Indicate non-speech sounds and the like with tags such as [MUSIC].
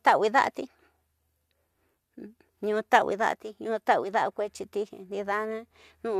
tawu, daati, [NOISE] ñu tawu daati, ñu ñawi daxa kuetiyi. Ndida